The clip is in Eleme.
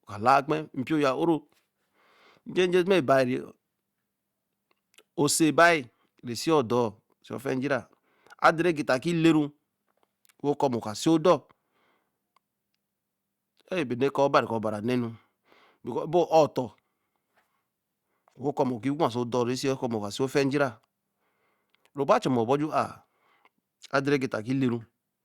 o kalaā kpee epioyova Ōro njeje ti māa be reyo o Sīe bāa re Sīe ya odorh se fejira a deregetta kilēe ru, wo kōo me ka si dor be nu re kāa obari kōo obari a n̄na nu beacuse e bo ā ton wo kōo moki gwa so dorh, kōo mo ka Sīe nu, ru ba chamo bo chu ā ā clen re geta ki lēe ru.